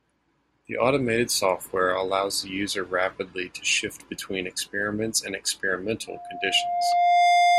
The automated software allows the user rapidly to shift between experiments and experimental conditions.